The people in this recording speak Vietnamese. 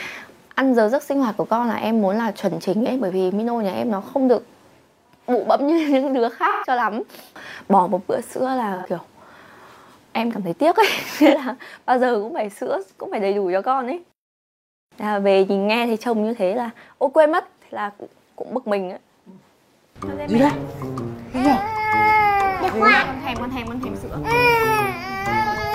ăn giờ giấc sinh hoạt của con là em muốn là chuẩn chỉnh ấy bởi vì Mino nhà em nó không được bụ bẫm như những đứa khác cho lắm bỏ một bữa sữa là kiểu em cảm thấy tiếc ấy thế là bao giờ cũng phải sữa cũng phải đầy đủ cho con ấy là về nhìn nghe thấy chồng như thế là ô quên mất thế là cũng, cũng bực mình ấy đi đây đi đây con thèm con thèm con thèm sữa